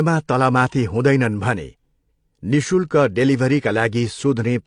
तलमाथि हुँदैनन् भने निःशुल्क डेलिभरीका लागि सोध्ने